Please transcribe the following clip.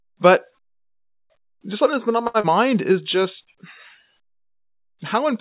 But just something that's been on my mind is just how